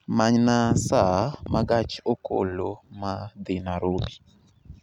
Manyna saa ma gach okoloma dhi Nairobi